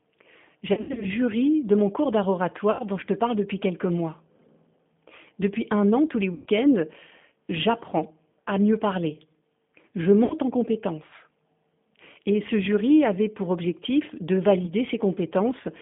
J'avais le jury de mon cours d'art oratoire dont je te parle depuis quelques mois. Depuis un an, tous les week-ends, j'apprends à mieux parler. Je monte en compétences. Et ce jury avait pour objectif de valider ses compétences